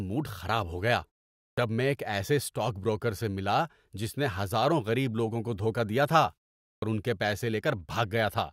Mood خراب ہو گیا جب میں ایک ایسے اسٹاک بروکر سے ملا جس نے ہزاروں غریب لوگوں کو دھوکہ دیا تھا اور ان کے پیسے لے کر بھاگ گیا تھا۔